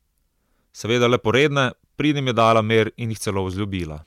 Seveda le poredne, pridnim je dala mir in jih celo vzljubila.